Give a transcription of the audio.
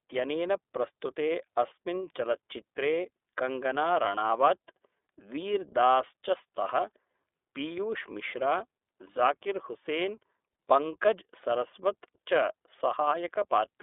इत्यनेन प्रस्तुते अस्मिन् चलच्चित्रे कङ्गना राणावत्, वीर् दास् च स्तः, पियूष् मिश्रा, ज़ाकिर् हुसैन्, पङ्कज् सरस्वत् च सहायकपात्रेषु